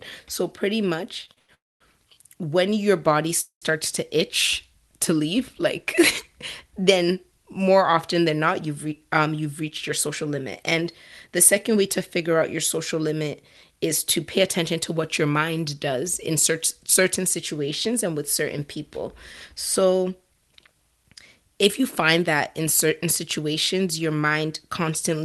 so pretty much when your body starts to itch to leave like then more often than not you've re- um, you've reached your social limit and the second way to figure out your social limit is to pay attention to what your mind does in cert- certain situations and with certain people so if you find that in certain situations your mind constantly